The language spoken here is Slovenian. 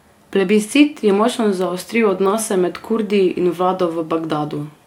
Plebiscit je močno zaostril odnose med Kurdi in vlado v Bagdadu.